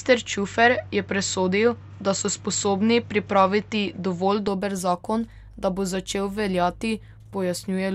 Čufer je presodil, da so sposobni pripraviti dovolj dober zakon, da bo začel veljati, pojasnjuje